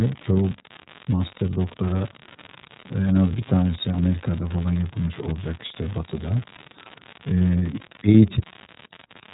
Çoğu master doktora e, en az bir tanesi Amerika'da falan yapılmış olacak işte Batı'da. Ee, eğitim,